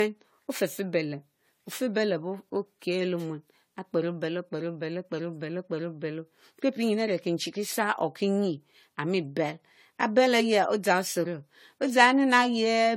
Mfefebeleb, ofeh beles okie ehh lé omuen еkperr obelo Kperobeto kperobelo, Epiepie kinchin the Sam or kué nyierr, amibel; A belo eyeh odzang otsero odzang enena eyehh